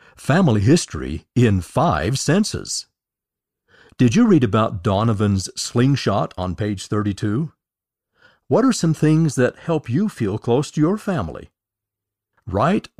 family history in five senses. Did you read about Donovan's slingshot on page 32? What are some things that help you feel close to your family? Write